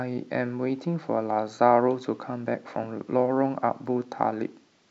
I am waiting for Lazaro to come back from Lorong Abu Talib